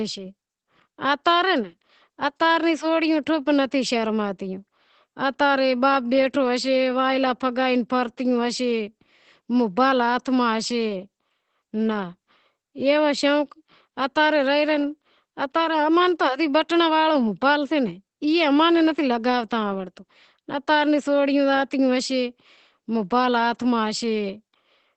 کاہشے اتا رے سوریوں ٹھپ نتھیوں شرماتیوں اتارے باپ بیٹھو ہوسے وائلا پھگائے پرتیوں ہوسیں، موبائیل ہتھ میں ہوئیسے اتا رے بٹناں واڑو موبائیل سے ای اماں نیں نتھی لگاوتو اتاریوں سوریوں زاتیوں ہوسیں موبائیل ہاتھ میں